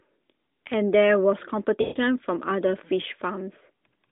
and there was competition from other fish farms